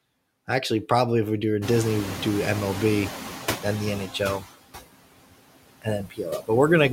Actually, probably if we do in Disney, we do MLB, then the NHL, and then PLO. But we're going to